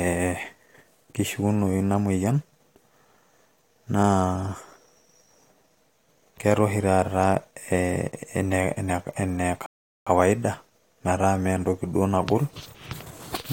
eee kishuonoyu ina moyian na keeta oshi tata ene kawaida meeta me ntoki duo nagol